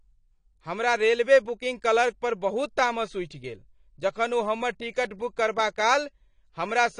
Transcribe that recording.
हमरा railway booking clerk पर बहुत तामस उठि गेल जखन ओ हमर टिकट बुक करबाकाल हमरा